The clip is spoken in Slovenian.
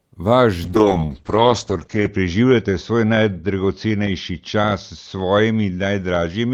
Vaš dom, prostor, kjer preživljate svoj najdragocenejši čas s svojimi najdražjimi,